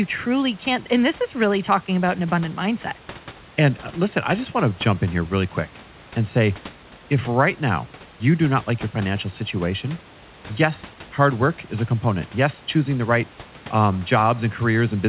you truly can't and this is really talking about an abundant mindset and uh, listen i just want to jump in here really quick and say if right now you do not like your financial situation yes Hard work is a component. Yes, choosing the right um, jobs and careers and